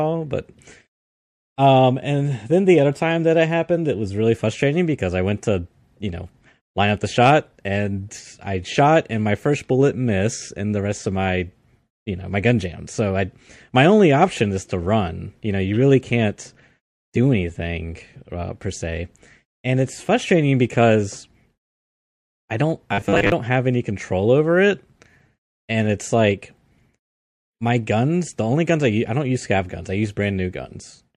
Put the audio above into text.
saw, but, um, and then the other time that it happened, it was really frustrating because I went to, you know, line up the shot and I shot and my first bullet missed and the rest of my you know my gun jammed so i my only option is to run you know you really can't do anything uh, per se and it's frustrating because i don't i feel like i don't have any control over it and it's like my guns the only guns i use i don't use scav guns i use brand new guns